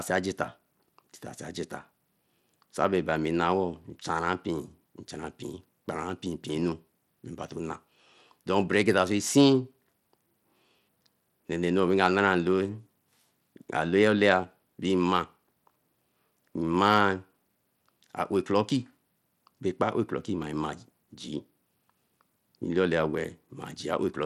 see ageta, saibe ani nawor charan pee, nnee geta bae seen, anu ra ka nara loi, nga la olaya mai, mai aowe clocki, bae kpen aowo clocki ma mai gee, bae laelaye weeh ma gee aowe